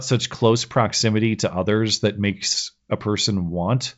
such close proximity to others that makes a person want